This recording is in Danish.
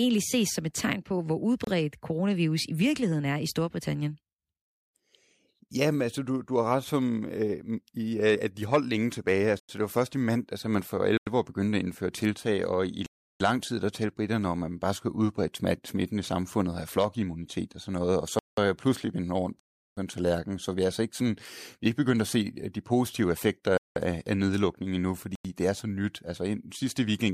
egentlig ses som et tegn på, hvor udbredt coronavirus i virkeligheden er i Storbritannien? Jamen, altså, du, du har ret som, øh, i, at de holdt længe tilbage. Altså, det var først i mandag, altså, man for alvor begyndte at indføre tiltag, og i lang tid, der talte britterne om, at man bare skal udbrede smitten i samfundet, have flokimmunitet og sådan noget, og så er jeg pludselig vendt rundt på en tallerken, så vi er altså ikke sådan, vi ikke begyndt at se øh, de positive effekter af, af nedlukningen endnu, fordi det er så nyt. Altså, ind, sidste weekend